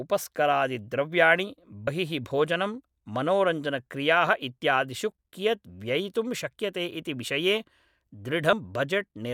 उपस्करादिद्रव्याणि, बहिः भोजनं, मनोरञ्जनक्रियाः इत्यादिषु कियत् व्ययितुं शक्यते इति विषये दृढं बड्जेट्